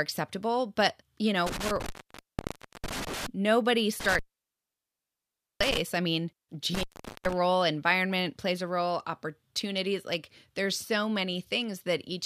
acceptable, but you know, nobody place. I mean, genes role, environment plays a role, opportunities. Like there's so many things that each